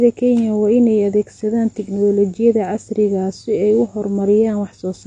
Kenya waa inay adeegsadaan tignoolajiyada casriga ah si ay u horumariyaan wax soo